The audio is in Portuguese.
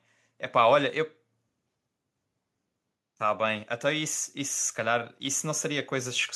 Epá, olha, eu tá bem. Até isso isso se calhar isso não seria coisas que